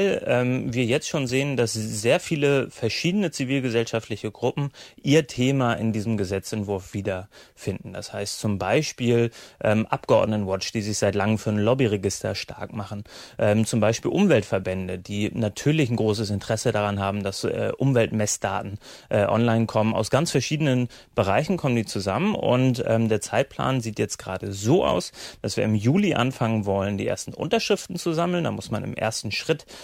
ähm, wir jetzt schon sehen, dass sehr viele verschiedene zivilgesellschaftliche Gruppen ihr Thema in diesem Gesetzentwurf wiederfinden. Das heißt zum Beispiel ähm, Abgeordnetenwatch, die sich seit langem für ein Lobbyregister stark machen. Ähm, zum Beispiel Umweltverbände, die natürlich ein großes Interesse daran haben, dass äh, Umweltmessdaten äh, online kommen. Aus ganz verschiedenen Bereichen kommen die zusammen und ähm, der Zeitplan sieht jetzt gerade so aus, dass wir im Juli anfangen wollen, die ersten Unterschriften zu sammeln da muss man im ersten Schritt